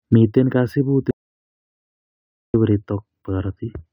Miten kasibutik kebeberitok bo korotik